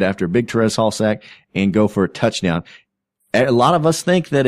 after a big Terez Hall sack and go for a touchdown. A lot of us think that